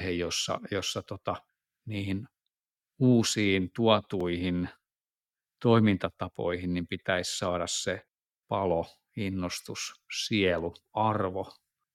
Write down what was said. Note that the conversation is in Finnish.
jossa, jossa tota, niihin uusiin tuotuihin toimintatapoihin niin pitäisi saada se palo, innostus, sielu, arvo,